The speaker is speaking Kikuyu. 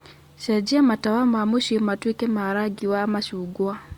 cenjia matawa ma mũciĩ matuĩke ma rangi wa machungwa